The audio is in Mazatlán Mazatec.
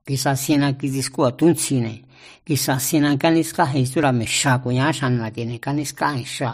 kisasienna kitsískóo̱a túntsjine̱, kisasienna kánískáji̱ xi tsúra̱ mi̱e̱ xa ku̱nia áxannu̱ na̱tine̱, kánískáji̱n xa,